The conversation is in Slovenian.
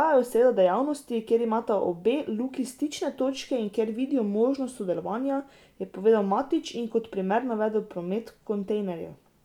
seveda dejavnosti, kjer imata obe luki stične točke in kjer vidijo možnost sodelovanja, je povedal Matić in kot primer navedel promet kontejnerjev.